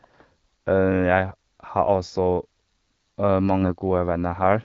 Jeg ha har også mange gode venner her.